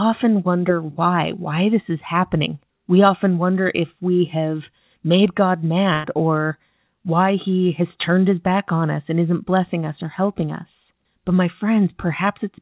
often wonder why, why this is happening. We often wonder if we have made God mad or why he has turned his back on us and isn't blessing us or helping us. But my friends, perhaps it's